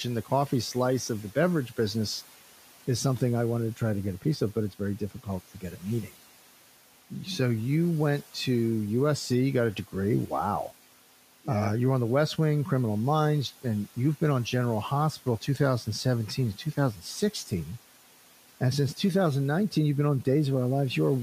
and the coffee slice of the beverage business is something I wanted to try to get a piece of, but it's very difficult to get a meeting. So you went to USC, got a degree. Wow. Uh, you were on the West Wing, Criminal Minds, and you've been on General Hospital 2017 to 2016. And since 2019, you've been on Days of Our Lives. You are